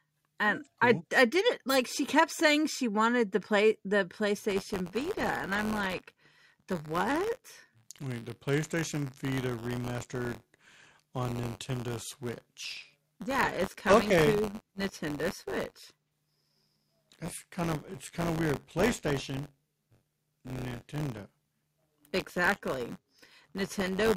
And cool. I I didn't like she kept saying she wanted the play the PlayStation Vita and I'm like the what? Wait, the PlayStation Vita remastered on Nintendo Switch. Yeah, it's coming okay. to Nintendo Switch. That's kind of it's kind of weird. PlayStation, Nintendo. Exactly. Nintendo